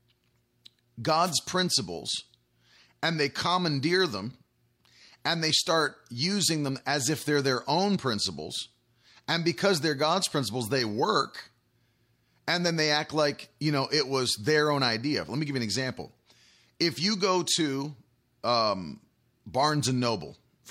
God's principles and they commandeer them and they start using them as if they're their own principles. And because they're God's principles, they work. And then they act like, you know, it was their own idea. Let me give you an example. If you go to um, Barnes and Noble, for